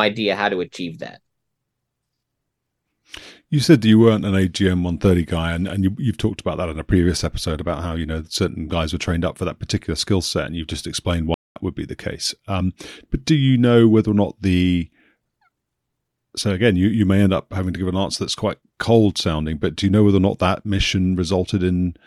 idea how to achieve that. You said you weren't an AGM 130 guy, and, and you, have talked about that in a previous episode about how you know certain guys were trained up for that particular skill set, and you've just explained why that would be the case. Um, but do you know whether or not the so again, you, you may end up having to give an answer that's quite cold sounding, but do you know whether or not that mission resulted in